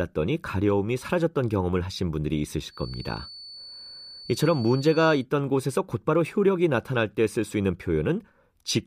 발랐더니 가려움이 사라졌던 경험을 하신 분들이 있으실 겁니다. 이처럼 문제가 있던 곳에서 곧바로 효력이 나타날 때 쓸 수 있는 표현은